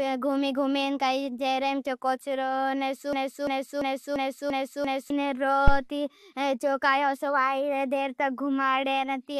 गुमी गुमें काई जेरें चोकोच रोने। सुब ने रोती, चोकाई हसवाई देर तक घुमाडे नती।